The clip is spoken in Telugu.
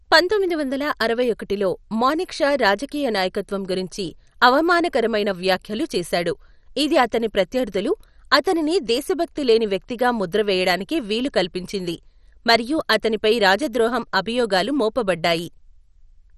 పంతొమ్మిది వందల అరవై ఒకటిలో, మానెక్ షా రాజకీయ నాయకత్వం గురించి అవమానకరమైన వ్యాఖ్యలు చేశాడు, ఇది అతని ప్రత్యర్థులు అతనిని దేశభక్తి లేని వ్యక్తిగా ముద్ర వేయడానికి వీలు కల్పించింది, మరియు అతనిపై రాజద్రోహం అభియోగాలు మోపబడ్డాయి.